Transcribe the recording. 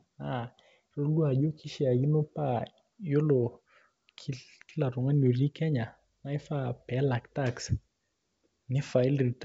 naa itoduaa, ajo kishaakino naa iyiolo kila siku olungani otii kenya, naa kifaa nelak tax, ni file